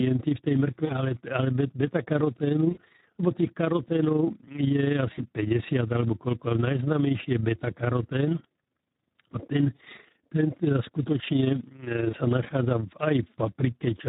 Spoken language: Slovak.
v tej mrkve, ale, ale beta-karoténu, lebo tých karoténov je asi 50 alebo koľko, ale najznámejší je beta-karotén. A ten, ten teda skutočne e, sa nachádza aj v paprike